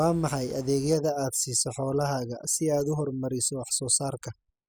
Waa maxay adeegyada aad siiso xoolahaaga si aad u horumariso wax soo saarka?